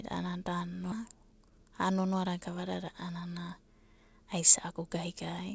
a'ana da a'a nonoada gavadada a'anana aisa'aki gaigai.